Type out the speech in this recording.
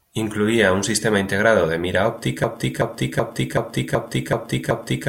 Incluía un sistema integrado de mira óptica,